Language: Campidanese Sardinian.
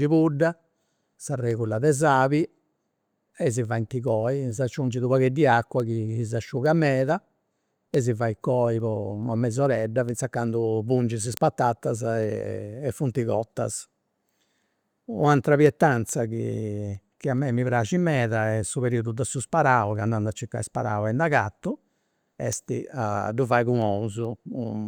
cibudda, s'aregula de sali e si faint coi, s'aciungit u' paghedd' 'i acua chi s'asciuga meda e si fai coi po una mesoredda finzas a candu pungis iì patatas e funt cotas. U' atera pietanza chi a mei mi praxit meda in su periodu de su sparau candu andu a circia sparau e nd'agatu est a ddu fai cun ous